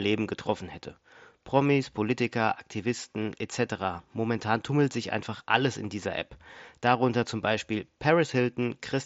Leben getroffen hätte. Promis, Politiker, Aktivisten etc. Momentan tummelt sich einfach alles in dieser App. Darunter zum Beispiel Paris Hilton, Christian